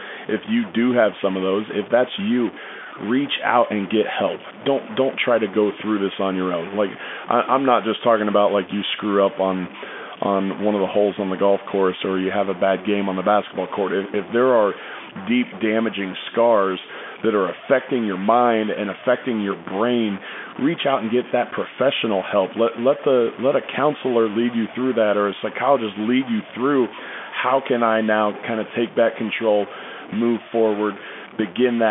if you do have some of those, if that's you, reach out and get help. Don't don't try to go through this on your own. Like I, I'm not just talking about like you screw up on on one of the holes on the golf course or you have a bad game on the basketball court, if, if there are deep damaging scars that are affecting your mind and affecting your brain, reach out and get that professional help. Let let the let a counselor lead you through that or a psychologist lead you through how can I now kind of take back control, move forward, begin that